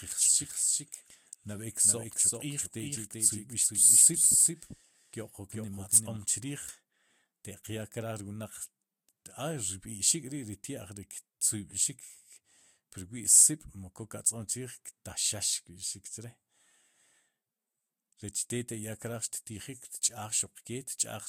kchqijsik nab'ey ksoo'q chu q'iij tek'chi' tek'chi'ktzuyb'ix ptzib'kyo'qook nim atz'oom chriij te'q ya kraaj ri wnaq a rb'i'xik k'ri ri tya'j ri ktzuyb'xik pur wi'sib'mu kook atz'oom chrrij, ktaxax kb'ixik chre, rech te taq ya kraaj xtijik tch'aaj xuq kee tcha'aaj